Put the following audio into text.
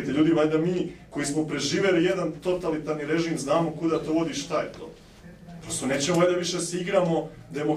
ljudi, vajda da mi koji smo preživeli jedan totalitarni režim znamo kuda to vodi, šta je to. Prosto nećemo da više se igramo